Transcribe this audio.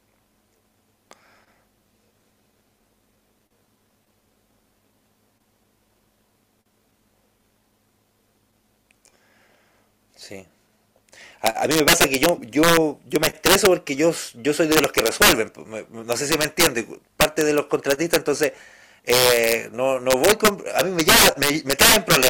Sí. A, a mí me pasa que yo, yo, yo me estreso porque yo, s- yo soy de los que resuelven. po, me- me- No sé si me entiende. Parte de los contratistas, entonces eh, no, no voy con. A mí me lleva, me, me traen problemas.